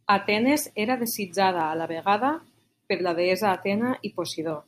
Atenes era desitjada a la vegada per la deessa Atena i Posidó.